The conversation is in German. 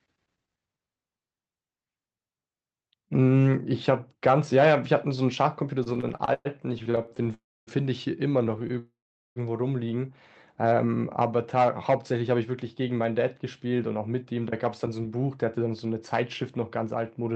Mm, Ich habe ganz, ja, ja, ich hatte so einen Schachcomputer, so einen alten. Ich glaube, den finde ich hier immer noch irgendwo rumliegen. Ähm, aber ta- hauptsächlich habe ich wirklich gegen meinen Dad gespielt und auch mit ihm. Da gab es dann so ein Buch, der hatte dann so eine Zeitschrift noch ganz altmodisch,